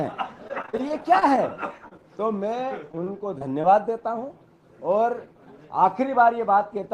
हैं तो ये क्या है तो मैं उनको धन्यवाद देता हूँ और आखिरी बार ये बात कहता